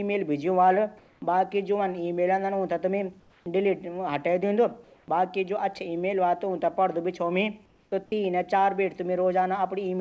ईमेल होलू तू मी रख दींदु। निथर हटै दींदू।